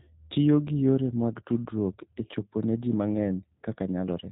tiyo gi yore mag tudruok e chopo ne ji mang'eny kaka nyalore.